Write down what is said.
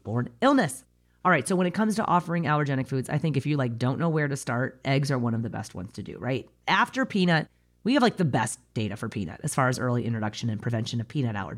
illness. All right, so when it comes to offering allergenic foods, I think if you like don't know where to start, eggs are one of the best ones to do, right? After peanut, we have like the best data for peanut as far as early introduction and prevention of peanut allergies.